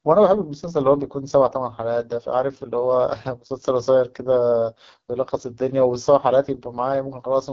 وانا بحب المسلسل اللي هو بيكون سبع ثمان حلقات ده فعارف اللي هو مسلسل قصير كده بيلخص الدنيا والسبع حلقات يبقوا معايا ممكن اخلصهم